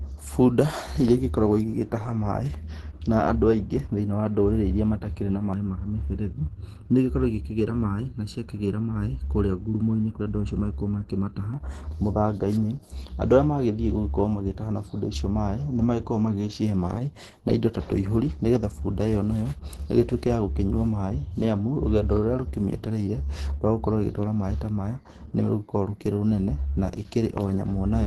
Bunda iria igĩkoragwo igĩtaha maaĩ na andũ aingĩ thĩinĩ wa ndũrĩrĩ iria matarĩ na maaĩ ma mĩberethi, nĩigĩkoragwo ikĩgĩra maaĩ, na ciagĩkĩgĩra maaĩ kũrĩa ngurumoinĩ kũrĩa andũ acio magĩkoragwo makĩmataha mũthangainĩ. Andũ arĩa magĩthiĩ gũgĩkorwo nĩmarataha na bunda icio maaĩ nĩmagĩkoragwo magĩcihe maaĩ na indo ta tũihũri, nĩgetha bunda ĩyo nayo ĩgĩtuĩke ya gũkĩnyua maaĩ, nĩamu rũgendo rũrĩa rũkĩmĩetereire rwa gũkorwo ĩgĩtwara maaĩ ta maya nĩrũkoragwo rwĩ rũnene. Na ĩkĩrĩ o nyamũ onayo